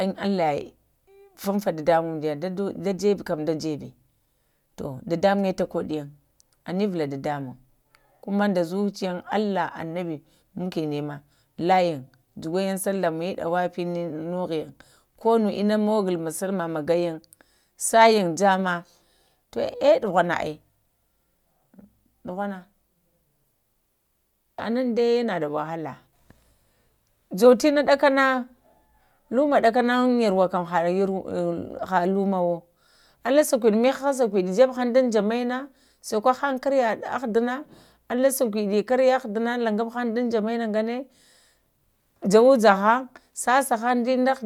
allah fanfa dada muŋm damdəyə kam da jebe to dadamaŋya tokoduyəe ənevala dadamuŋm ko ma da zuciyaŋ allah anabi mukenəma layaŋ yugayaŋ sallah mayi ɗawafi nohoyin ko nuwal inna mogo musluma magayin sayanŋ yammə, to əe ɗughana əe, ɗughana, anan dai yana da wahala, yowo təna ɗakana, luma ɗakana ha luma wo əli shaƙudi, mihaha sheƙudi jebhaŋn dum jammalnah suƙwo haŋn karə əehudu na, lah sheƙudi karaə ahduna luŋguf haŋ dan jammaina ŋgaŋə jawujahaŋ sasa haŋ əhdiya